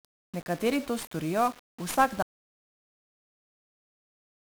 Nekateri to storijo vsak